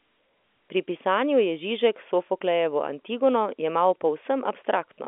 Pri pisanju je Žižek Sofoklejevo Antigono jemal povsem abstraktno.